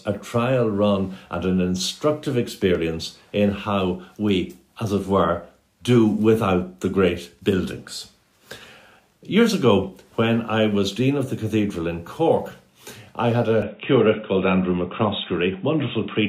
a trial run and an instructive experience in how we, as it were, do without the great buildings. Years ago, when I was Dean of the Cathedral in Cork, I had a curate called Andrew McCroskery, wonderful preacher.